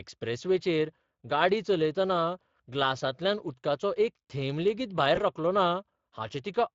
एक्सप्रेसवेचेर गाडी चलयतना ग्लासांतल्यान उदकाचो एक थेंब लेगीत भायर रकलोना हाचें तिका